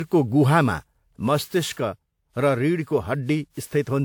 गुहामा मस्तिष्क र रिढको हड्डी स्थित